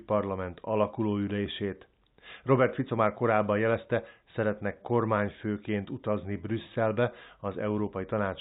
parlament alakuló ülését. Robert Fico már korábban jelezte, szeretnek kormányfőként utazni Brüsszelbe az Európai Tanács